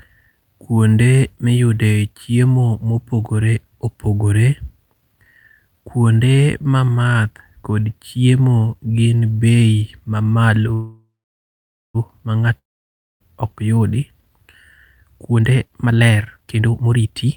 Kuonde miyude chiemo mopogore opogore. kuonde ma math kod chiemo gin bei mamalo ma ng'ato ok yudi. Kuonde maler, kendo moriti.